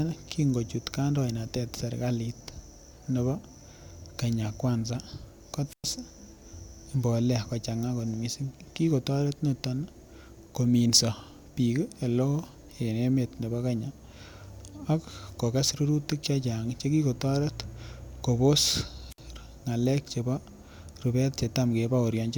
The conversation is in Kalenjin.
kin ko chut kandoinatet serkalit nebo Kenya kwanza kotes mbolea kochanga kot mising ki kotoret noton kominso bik oleo en emet nebo Kenya ak koges rurutik Che Chang Che ki kotoret kobos ngalek chebo rubet Che Tam kebaorionjin